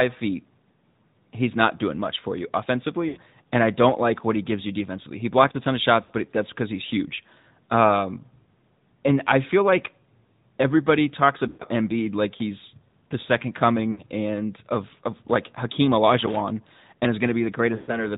feet, he's not doing much for you offensively. And I don't like what he gives you defensively. He blocks a ton of shots, but that's because he's huge. Um, and I feel like everybody talks about Embiid like he's the second coming and of, of like Hakeem Olajuwon and is going to be the greatest center that's